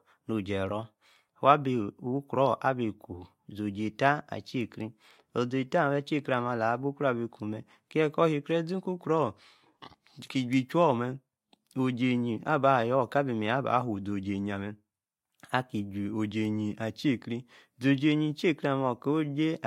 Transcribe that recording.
oji-ero. waa bí okro-orr abí kuu. no-oji-atta. atekrri. oji-atta atekrri amee. alaah bukro. abi kuu mee. kiee kor shekree. jie iku-kroor. ki jie-ichui-orr-mee. oji-ayie. abayor. okaa bí-meyie aba-whoo. zo-ojí-ayíe. amee. aka-ki juu oji-ayie. Attie-krri. zo-oji-ayie attire-krri okor awey. aj̄e.